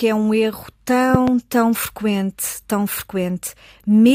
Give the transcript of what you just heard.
que é um erro tão, tão frequente, tão frequente,